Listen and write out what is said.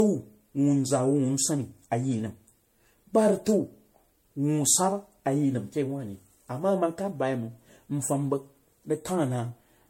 tau wunza wu wuh nsalni a yi nam ba rag tau wuhh bahba a yi nam ake yau wah ri a ma a ma kad ba banəng bəg fam nang bas nang